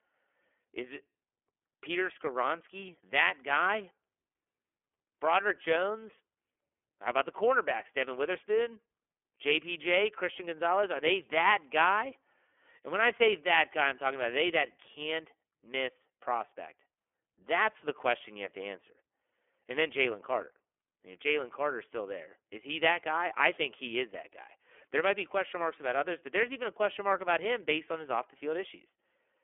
Is it Peter Skoronski that guy? Broderick Jones. How about the cornerbacks? Devon Witherspoon, JPJ, Christian Gonzalez. Are they that guy? And when I say that guy, I'm talking about they that can't miss prospect. That's the question you have to answer. And then Jalen Carter. And if Jalen Carter's still there, is he that guy? I think he is that guy. There might be question marks about others, but there's even a question mark about him based on his off the field issues.